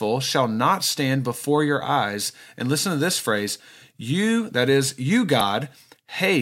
shall not stand before your eyes. And listen to this phrase You, that is, you, God, hate